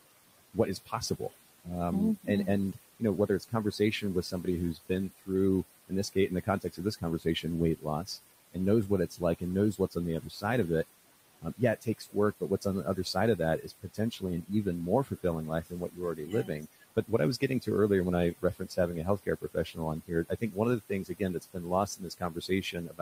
what is possible. Um, mm-hmm. And and you know whether it's conversation with somebody who's been through in this case in the context of this conversation weight loss and knows what it's like and knows what's on the other side of it. Um, yeah, it takes work, but what's on the other side of that is potentially an even more fulfilling life than what you're already yes. living. But what I was getting to earlier when I referenced having a healthcare professional on here, I think one of the things, again, that's been lost in this conversation